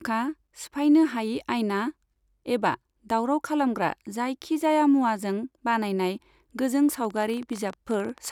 सिफायनो हायि आयना, एबा दावराव खालामग्रा जायखि जाया मुवाजों बानायनाय गोजों सावगारि बिजाबफोर